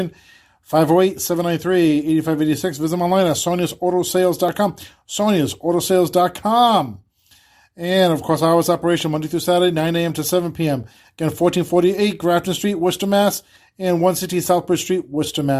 508 793 8586. Visit them online at soniasautosales.com. Soniasautosales.com. And of course, hours operation Monday through Saturday, 9 a.m. to 7 p.m. Again, 1448 Grafton Street, Worcester, Mass. And 160 Southbridge Street, Worcester,